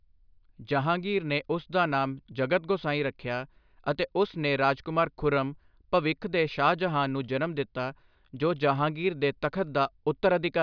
ਜਹਾਂਗੀਰ ਨੇ ਉਸ ਦਾ ਨਾਮ ਜਗਤ ਗੋਸਾਈਂ ਰੱਖਿਆ ਅਤੇ ਉਸ ਨੇ ਰਾਜਕੁਮਾਰ ਖੁਰਮ ਭਵਿੱਖ ਦੇ ਸ਼ਾਹਜਹਾਂ ਨੂੰ ਜਨਮ ਦਿੱਤਾ, ਜੋ ਜਹਾਂਗੀਰ ਦੇ ਤਖ਼ਤ ਦਾ ਉੱਤਰਾਧਿਕਾਰੀ